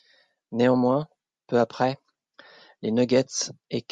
Néanmoins, peu après, les Nuggets